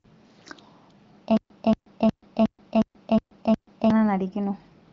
nanarikino.